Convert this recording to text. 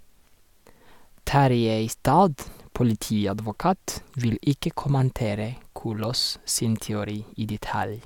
Tarjei Istad, politiadvokat, vil ikke kommentere Kolås sin teori i detalj.